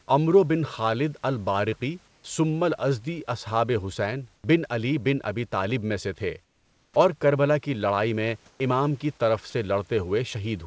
عَمرو بن خالد البارِقِي ثُمَّ الأزدي أصحابِ حسین بن علي بن أبي طالب میں سے تھے اور کربلا کی لڑائی میں امام کی طرف سے لڑتے ہوئے شہید